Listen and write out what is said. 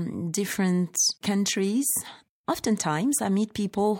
um, different countries. Oftentimes, I meet people